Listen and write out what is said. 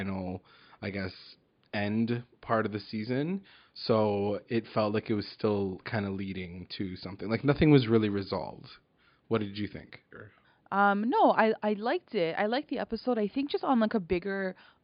final, I guess, end part of the season. So it felt like it was still kind of leading to something. Like nothing was really resolved. What did you think? Um, no, I, I liked it. I liked the episode. I think just on like a bigger